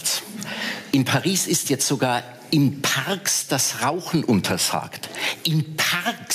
In Paris ist jetzt sogar in Parks das Rauchen untersagt. In Parks,